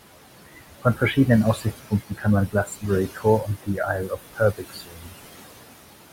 Von verschiedenen Aussichtspunkten kann man Glastonbury Tor und die Isle of Purbeck sehen.